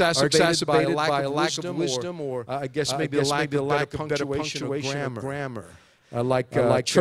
are exacerbated by a lack of wisdom or, uh, I guess, maybe a lack of better punctuation or grammar. Uh, like